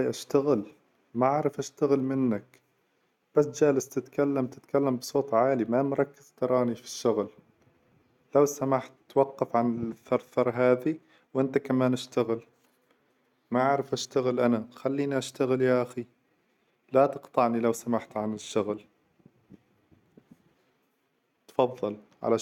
اشتغل، ما عرف اشتغل منك، بس جالس تتكلم تتكلم بصوت عالي ما مركز تراني في الشغل، لو سمحت توقف عن الثرثر هذي وإنت كمان اشتغل، ما عرف اشتغل أنا خليني اشتغل يا أخي، لا تقطعني لو سمحت عن الشغل، تفظل على